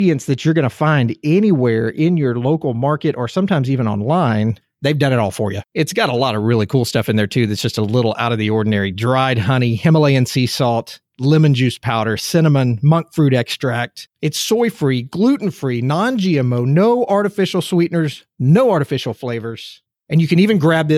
that you're going to find anywhere in your local market or sometimes even online. They've done it all for you. It's got a lot of really cool stuff in there too that's just a little out of the ordinary. Dried honey, Himalayan sea salt, lemon juice powder, cinnamon, monk fruit extract. It's soy free, gluten free, non GMO, no artificial sweeteners, no artificial flavors. And you can even grab